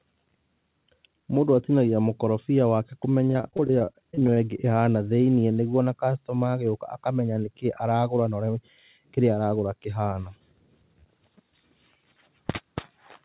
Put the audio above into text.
Mũndũ atinagia mũkorobia wake kũmenya ũrĩa ĩno ĩngĩ ĩhana thĩ-inĩ nĩguo ona customer agĩũka akamenya nĩkíĩ aragũra na ũrĩa kĩrĩa aragũra kĩhana